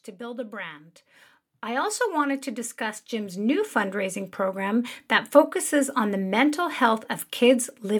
to build a brand. I also wanted to discuss Jim's new fundraising program that focuses on the mental health of kids